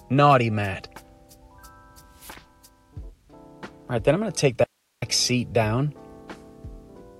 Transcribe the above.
Naughty mat. All right, then I'm going to take that back seat down.